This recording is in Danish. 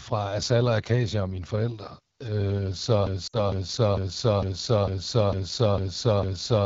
fra Asala og Akasia og mine forældre. Øh, så